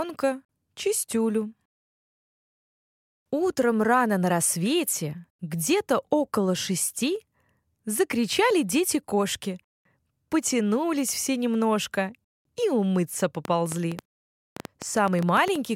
котенка Чистюлю. Утром рано на рассвете, где-то около шести, закричали дети-кошки. Потянулись все немножко и умыться поползли. Самый маленький